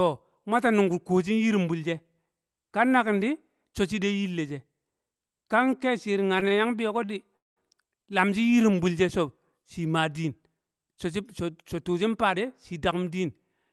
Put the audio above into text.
wmata nungu kuwo shin yirum bul she, kan nakin di so sho de. nyil le she, kam keshi ngyane yang biyo ko di, lam shin yinunbul she so shi maa diin, so tuu shin faa de, shi dakum diin,